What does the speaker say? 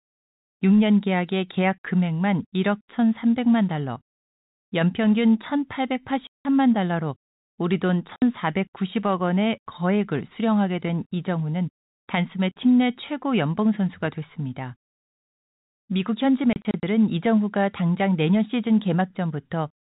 6년 계약의 계약 금액만 1억 1,300만 달러, 연평균 1,883만 달러로 우리 돈 1,490억 원의 거액을 수령하게 된 이정우는 단숨에 팀 내 최고 연봉 선수가 됐습니다. 미국 현지 매체들은 이정후가 당장 내년 시즌 개막전부터